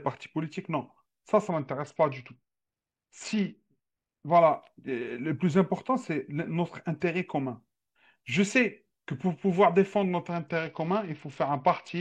parti politique. Non, ça, ça m'intéresse pas du tout. Si, voilà, euh, le plus important, c'est le- notre intérêt commun. Je sais que pour pouvoir défendre notre intérêt commun, il faut faire un parti